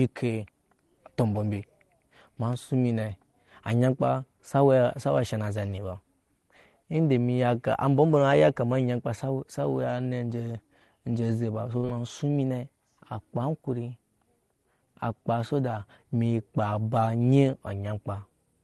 yike atɔmbɔ mbe ema suŋ emi ne anyamkpa sa we a shena aziŋ anit ba ambɔ mbɔnɔ ya kama nyamkpa sai we anit anje aze ba so ema suŋ mi ne akpa ankur akpaa so da emi kpaa ba anyi anyamkpa